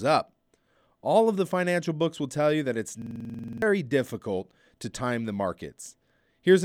up. All of the financial books will tell you that it's very difficult to time the markets. Here's